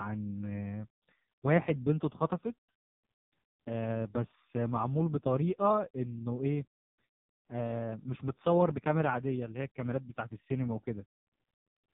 عن آه واحد بنته اتخطفت آه بس معمول بطريقة انه ايه آه مش متصور بكاميرا عادية اللي هي الكاميرات بتاعت السينما وكده